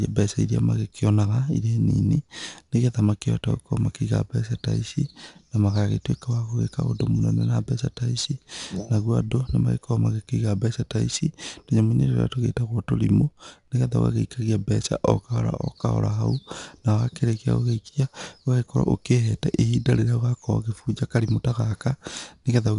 mbeca iria magĩkĩonaga irĩ nini, nĩgetha makĩhote gũkorwo makĩiga mbeca ta ici na magagĩtuĩka wa gũgĩka ũndũ mũnene na mbeca ta ici, naguo andũ nĩ magĩkoragwo magĩkĩiga mbeca ta ici tũnyamũ-inĩ tũrĩa tũgĩtagwo tũrimũ, nĩgetha ũgagĩikagia mbeca o kahora o kahora hau, na wakĩrĩkia gũgĩikia, ũgagĩkorwo ũkĩhete ihinda rĩrĩa ũgakorwo ũgĩbunja karimũ ta gaka, nĩgetha